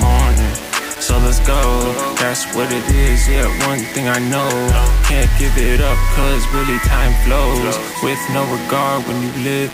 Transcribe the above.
morning so let's go. That's what it is, yeah, one thing I know. Can't give it up, cause really time flows. With no regard when you live